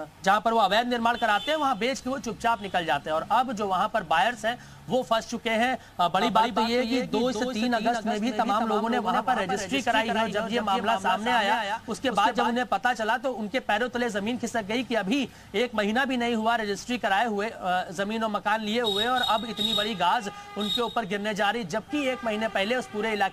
पर वो अवैध निर्माण कराते हैं वहां बेच के वो चुपचाप निकल जाते हैं और अब जो वहां पर बायर्स हैं वो फंस चुके हैं बड़ी बात तो ये है कि दो से तीन अगस्त में भी तमाम लोगों ने वहां पर रजिस्ट्री कराई है और जब ये मामला सामने आया उसके बाद जब उन्हें पता चला तो उनके पैरों तले ज़मीन खिसक गई कि अभी एक महीना भी नहीं हुआ रजिस्ट्री कराए हुए ज़मीन और मकान लिए हुए और अब इतनी बड़ी गाज उनके ऊपर गिरने जा रही जबकि एक महीने पहले उस पूरे इलाके